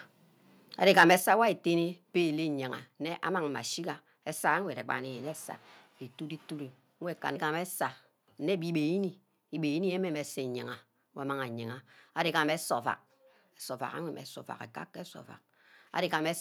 arigamah eseh wor ari tene paul iyangha nne amang mmeh ashiga, aseh nweh ere-gba nnio, nne eseh itude Aude wor ngear gamah eseh nne bibeni ibemi ameh mmeh iyagha wor amang ayeha ari-gamah eseh ovack esor ovack emoe ase ovack kake ase ovack ari gamah